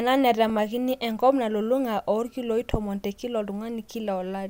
ena netemakini enkop nalulunga aa irkiloi tomon te kila oltungani kila olari